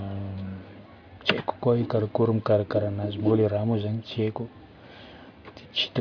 tsy haiko koa hoe karakory mikarakara ananjy, moa le raha moa zagny tsy haiko, dia tsy hitako